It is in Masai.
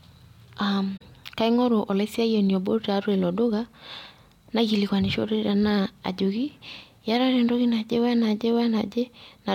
J